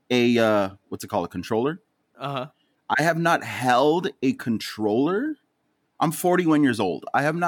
a uh, what's it called a controller. Uh-huh. I have not held a controller. I'm 41 years old. I have not